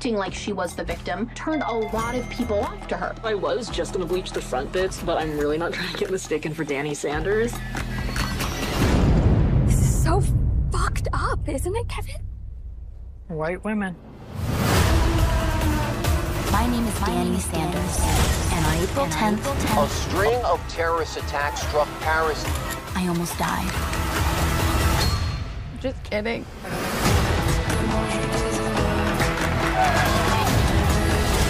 like she was the victim turned a lot of people off to her. I was just gonna bleach the front bits, but I'm really not trying to get mistaken for Danni Sanders. Isn't it Kevin? White women. My name is Danni Sanders, and on April 10th, a string of terrorist attacks struck Paris. I almost died. Just kidding.